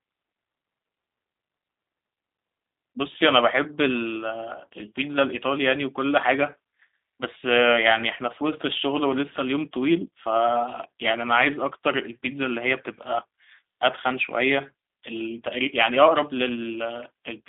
بصي انا بحب ال... البيتزا الايطالي يعني وكل حاجه بس آه، يعني احنا في وسط الشغل ولسه اليوم طويل ف يعني انا عايز اكتر البيتزا اللي هي بتبقى اتخن شويه التقريب يعني اقرب للبيتزا